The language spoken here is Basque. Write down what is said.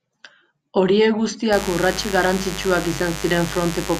Horiek guztiak urrats garrantzitsuak izan ziren Fronte